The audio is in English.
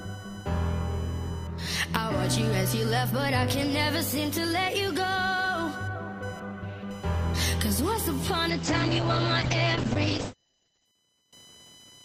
I watch you as you left, but I can never seem to let you go. Cause once upon a time, you were